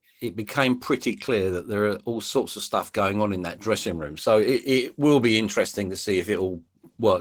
it became pretty clear that there are all sorts of stuff going on in that dressing room. So it, it will be interesting to see if it all works